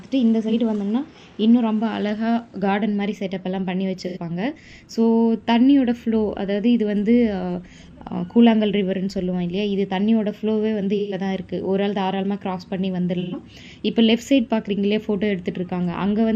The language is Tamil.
பார்த்துட்டு இந்த சைடு வந்தோம்னா இன்னும் ரொம்ப அழகாக கார்டன் மாதிரி செட்டப் எல்லாம் பண்ணி வச்சுருப்பாங்க ஸோ தண்ணியோட ஃப்ளோ அதாவது இது வந்து கூழாங்கல் ரிவர்னு சொல்லுவோம் இல்லையா இது தண்ணியோட ஃப்ளோவே வந்து தான் இருக்குது ஒரு ஆள் தாராளமாக க்ராஸ் பண்ணி வந்துடலாம் இப்போ லெஃப்ட் சைட் பார்க்குறீங்களே ஃபோட்டோ எடுத்துகிட்டு இருக்காங்க அங்கே